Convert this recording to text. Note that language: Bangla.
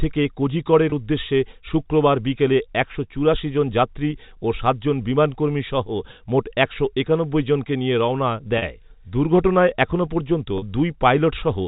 থেকে কোজিকড় এর উদ্দেশে শুক্রবার বিকেলে একশো চুরাশি জন যাত্রী ও সাত জন বিমানকর্মী সহ মোট একশো একানব্বই জনকে নিয়ে রওনা দেয়৷ দুর্ঘটনায় এখনো পর্যন্ত দুই পাইলট সহ